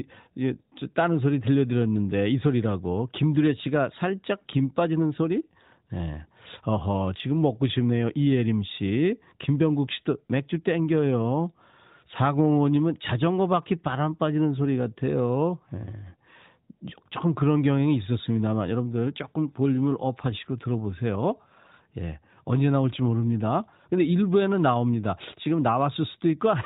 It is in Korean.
다른 소리 들려드렸는데 이 소리라고 김두래 씨가 살짝 김 빠지는 소리. 예. 네. 어허, 지금 먹고 싶네요. 이예림 씨. 김병국 씨도 맥주 땡겨요. 405님은 자전거 바퀴 바람 빠지는 소리 같아요. 예. 조금 그런 경향이 있었습니다만 여러분들 조금 볼륨을 업하시고 들어보세요. 예. 언제 나올지 모릅니다. 근데 일부에는 나옵니다. 지금 나왔을 수도 있고 안